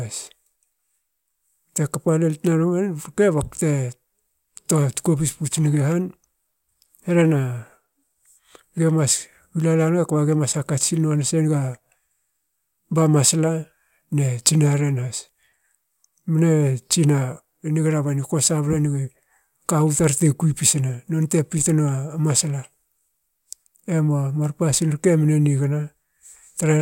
has. te kpa lol tna nuin rke bakte toa tkopis puts ngi han. E rhena. gemas hulala nga kba gemas hakatsi nuas nenga ba masla ne tsinaren has. Mne tsina e nigna banu ko sagho nga kawu tar te kui pisna. nonte pitna masla emua mar pasin rke mne nigna. Tre